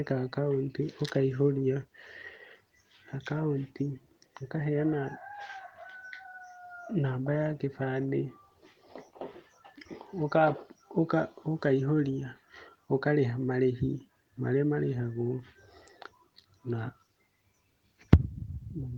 akaũnti, ũkaihũria akaũnti, ũkaheana namba ya kĩbandĩ, ũkaihũria, ũkarĩha marĩhi marĩa marĩhagwo. Na maũndũ